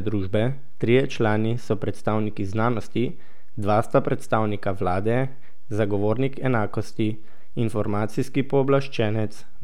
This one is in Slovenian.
družbe, trije člani so predstavniki znanosti, dva sta predstavnika vlade, zagovornik enakosti, informacijski pooblaščenec,